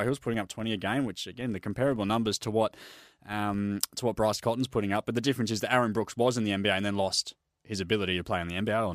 He was putting up 20 a game, which again, the comparable numbers to what um, to what Bryce Cotton's putting up. But the difference is that Aaron Brooks was in the NBA and then lost his ability to play in the NBA, or,